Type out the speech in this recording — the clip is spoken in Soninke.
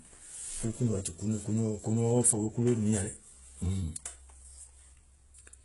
kou koundou wathia kougno coueleur ni gna dé.